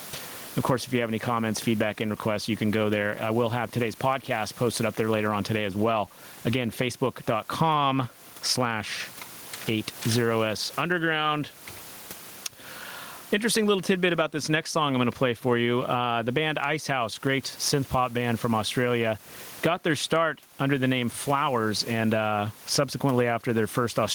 Of course, if you have any comments, feedback, and requests, you can go there. I will have today's podcast posted up there later on today as well. Again, facebook.com slash 80s underground. Interesting little tidbit about this next song I'm going to play for you. Uh, the band Icehouse, great synth pop band from Australia, got their start under the name Flowers, and uh, subsequently, after their first